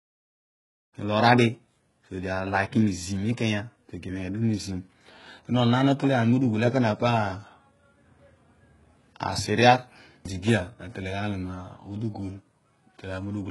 bho, orol oradi ezo odi aliki mizim mikanya odi ogemiom gha dio mozim den onon aar olo nale na mudugul pa asi raar agidigia natele gha ni mudugul notele gha mudugul